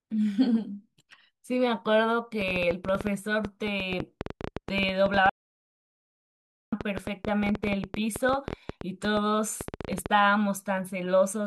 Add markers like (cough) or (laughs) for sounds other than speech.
(laughs) Sí, me acuerdo que el profesor te, te doblaba perfectamente el piso y todos estábamos tan celosos